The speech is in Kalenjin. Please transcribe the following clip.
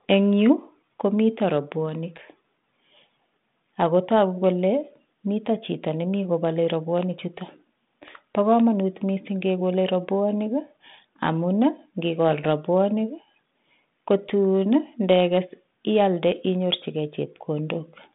Eng yu komito robwonik, ago togu kole mito chito nemi kobole robwoni chutok. Ba kamanut mising kekole rabwonik, amun ngikol rabwonik kotun ndeges ialde inyorchigei chepkondok.